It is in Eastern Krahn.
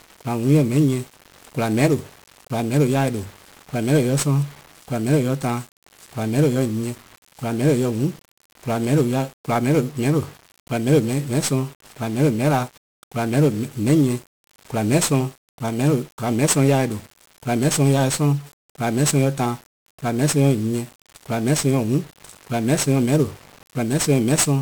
:kwlaa :mm 'yor :meheh' nyieh, :kwlaa :meheh' lo:, :kwlaa :meheh'lo: yor-eh :due', :kwlaa :mehehlo yor 'sororn', :kwla :meheh'lo: 'yor taan, :kwla :meheh'lo: 'yor nyieh, :kwla :meheh'lo: 'yor :mm', :kwla :meheh'lo: ' :mehehlo:, :kwla :meheh'lo: :meheh' 'sorn, :kwla :meheh'lo: :meheh na, :kwla :meheh'lo: :meheh' nyieh, :kwlaa meheh' 'sorn. :kwlaa :meheh' 'sorn 'yor-eh :due', :kwlaa :meheh' 'sorn 'yor 'sororn', :kwlaa :meheh' 'sorn 'yor taan, :kwlaa :meheh' 'sorn 'yor nyieh, :kwlaa :meheh' 'sorn 'yor :mm', :kwlaa :meheh' 'sorn 'yor meheh'lo, :kwlaa :meheh' 'sorn 'yor meheh' 'sorn,